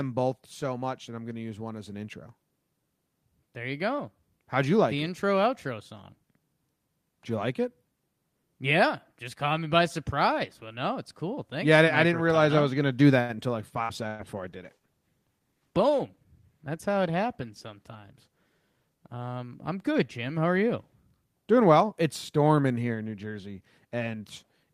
them both so much that I'm going to use one as an intro. There you go. How'd you like the it? intro outro song? Did you like it? Yeah, just caught me by surprise. Well, no, it's cool. Thanks. Yeah, I, I didn't realize I was going to do that until like five seconds before I did it. Boom. That's how it happens sometimes. Um, I'm good, Jim. How are you? Doing well. It's storming here in New Jersey, and